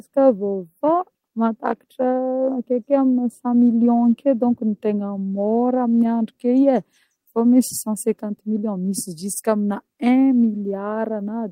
izy koà vaovao matakatra akeke amina cent millions akeo donc no tegna môra amin'ny andro ake io ein fô misy cent cinquante millions, misy jusqu'amina un milliard na